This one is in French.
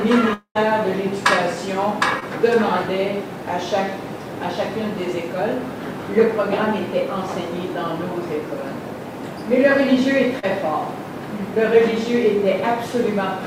ministère de l'Éducation demandait à, chaque, à chacune des écoles. Le programme était enseigné dans nos écoles. Mais le religieux est très fort. Le religieux était absolument